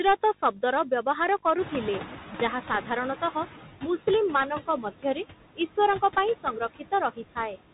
'ହଜ୍ରତ' ଶବ୍ଦର ବ୍ୟବହାର କରୁଥିଲେ, ଯାହା ସାଧାରଣତଃ ମୁସଲିମମାନଙ୍କ ମଧ୍ୟରେ ଈଶ୍ୱରଙ୍କ ପାଇଁ ସଂରକ୍ଷିତ ରହିଥାଏ ।